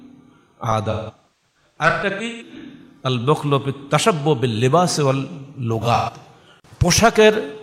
আদাত আরেকটা কি আল বখলফিল তাসাব্য বিল লেবাস ওয়াল লোগাত পোশাকের